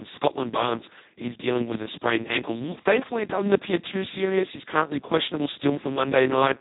and Scotland Barnes is dealing with a sprained ankle. Thankfully, it doesn't appear too serious. He's currently questionable still for Monday night.